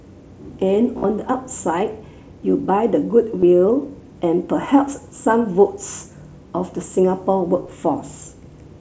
and on the upside you buy the goodwill and perhaps some votes of the Singapore workforce